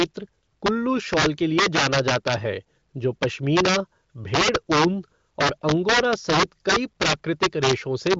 क्षेत्र कुल्लू शॉल के लिए जाना जाता है, जो पश्मीना, भेड़ ऊन और अंगोरा सहित कई प्राकृतिक रेशों से